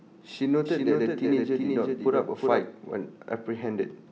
she noted that the teenager did not put up A fight when apprehended